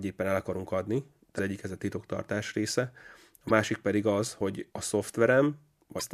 éppen el akarunk adni. egyik ez a titoktartás része. A másik pedig az, hogy a szoftverem, vagy fejlesztek,